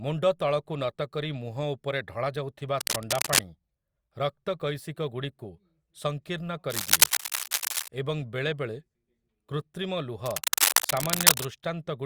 ମୁଣ୍ଡ ତଳକୁ ନତ କରି ମୁହଁ ଉପରେ ଢଳାଯାଉଥିବା ଥଣ୍ଡା ପାଣି ରକ୍ତକୈଶିକ ଗୁଡ଼ିକୁ ସଂକୀର୍ଣ୍ଣ କରିଦିଏ, ଏବଂ ବେଳେବେଳେ କୃତ୍ରିମ ଲୁହ ସାମାନ୍ୟ ଦୃଷ୍ଟାନ୍ତଗୁଡ଼ିକ